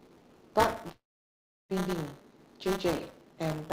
Paik's Bibim J J and